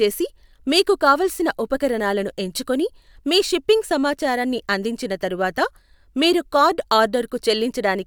చేసి, మీకు కావలసిన ఉపకరణాలను ఎంచుకుని, మీ షిప్పింగ్ సమాచారాన్ని అందించిన తర్వాత, మీరు కార్డ్ ఆర్డర్కు చెల్లించడానికి